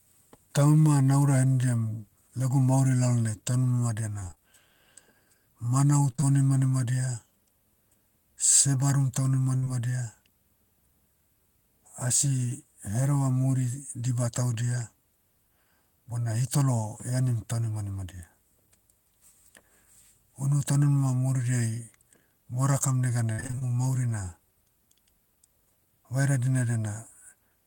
Tauma naura henidiam, lagu mauri lalonai taunimadia na, manau taunimanima dia, seh badum taunimanima dia, asi hereva muri diba taudia, bona hitolo eanim taunimanima dia. Unu tauninima muridiai, borakam neganai emu mauri na, vaira dinadia na,